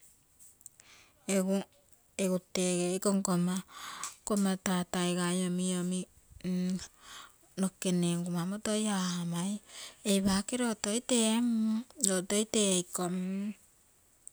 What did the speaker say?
egu tege ikomma, nkomma tatai gai omi nokeke mie ngumamo toi aamai ei pake lo toi iko